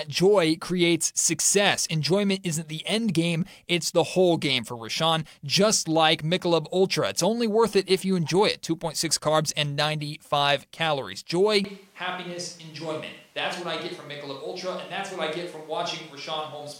joy creates success. Enjoyment isn't the end game; it's the whole game for Richaun, just like Michelob Ultra. It's only worth it if you enjoy it. 2.6 carbs and 95 calories. Joy, happiness, enjoyment. That's what I get from Michelob Ultra, and that's what I get from watching Richaun Holmes